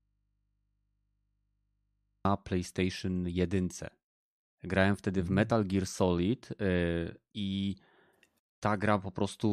na PlayStation 1. Grałem wtedy w mhm. Metal Gear Solid yy, i ta gra po prostu